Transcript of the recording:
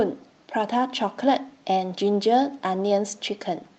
Hoon Prata Chocolate and Ginger Onions Chicken